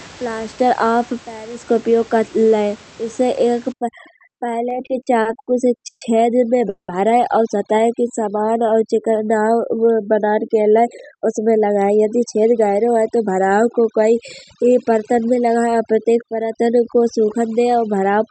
Of Paris को उपयोग कर ले। इसे एक पहले तो चाकू से चेद में भरे और सतह की समान चिकनाओ बनाए के लाने उसमें लगाए। यदि चेद गहरो है तो भराो को कई परतन में लगाए और प्रतीक प्रति को सुखन दे और भराो पूरी तरह से